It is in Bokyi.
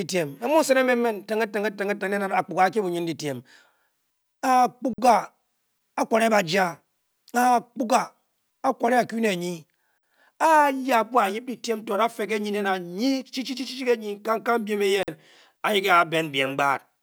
mu'ce'ndeṉg bên tinge-tinge nen'aa akpuga a'kye bunindidyme akpuga a'kware ba ja akpuga a'kwarē a'ku ne'nyi aā yip dyi-dyme to adate ke'nyi a'fu nyi ke-nyi kang-kang byiem ēyen a'nyi ke-a bên byiem gba'at